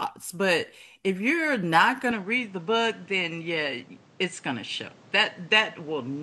thoughts. But if you're not going to read the book, then yeah. It's going to show. That that will